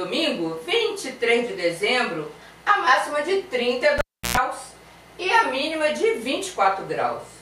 domingo, 23 de dezembro, a máxima de 32 graus e a mínima de 24 graus.